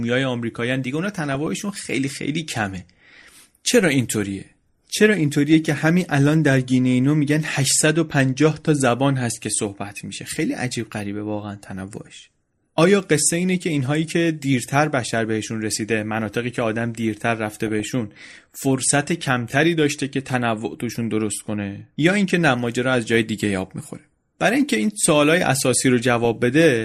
آمریکاییان دیگه اونا تنوعشون خیلی خیلی کمه چرا اینطوریه چرا اینطوریه که همین الان در گینه اینو میگن 850 تا زبان هست که صحبت میشه خیلی عجیب غریبه واقعا تنوعش آیا قصه اینه که اینهایی که دیرتر بشر بهشون رسیده مناطقی که آدم دیرتر رفته بهشون فرصت کمتری داشته که تنوع توشون درست کنه یا اینکه نه ماجرا از جای دیگه یاب میخوره برای اینکه این سوالای اساسی رو جواب بده